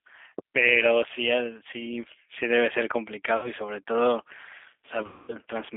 pero sí, al- sí, sí debe ser complicado y sobre todo saber transmitir